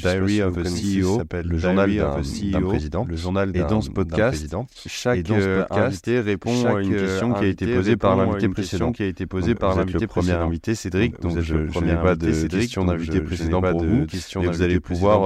je ne sais pas si vous connaissez, ça s'appelle Diary of a CEO, le journal d'un président. Et dans ce podcast, chaque invité répond à une question qui a été posée par l'invité précédent vous êtes le premier invité, Cédric. Donc, je, n'ai pas de questions d'invité précédent